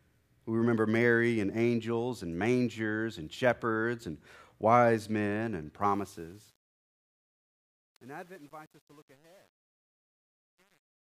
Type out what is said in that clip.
We remember Mary and angels and mangers and shepherds and wise men and promises. And Advent invites us to look ahead to the year ahead